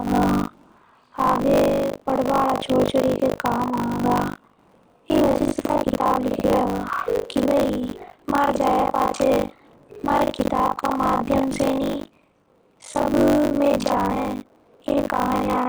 वो आगे का पढ़ना वाला के कई काम आ